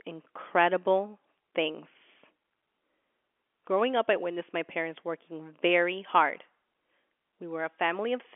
incredible things. Growing up, I witnessed my parents working very hard. We were a family of